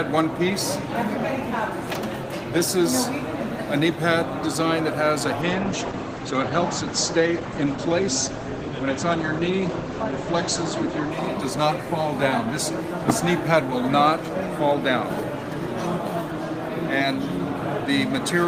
one piece. This is a knee pad design that has a hinge, so it helps it stay in place. When it's on your knee, it flexes with your knee, it does not fall down. This, this knee pad will not fall down. And the